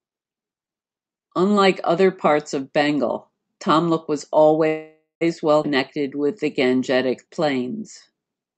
Unlike other parts of Bengal, Tamluk was always well connected with the Gangetic plains.